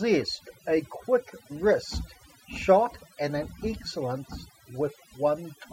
possessed a quick wrist shot and an excellence with